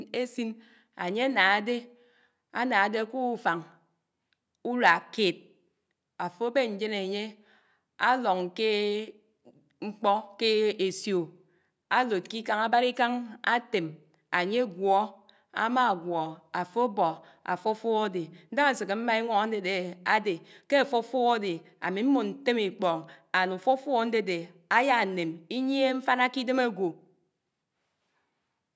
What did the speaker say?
ésin ányé ánádé, anádé kùfañ ùùá ked, áfòbén ñjén ányé álóñ kéééé mkpó kééé ésío álòd k’íkáñ ábárá íkàñ, átém ányé gwó, amá gwò áfòbó áfófób ádé. Ñtáhá ánséké má íwóñ ándédé ádé ké áfofób ádé, ámí mmò ñtém íkpóñ and ifófób ándédé áyáném íyiéhé mfáná k’idém ágwò.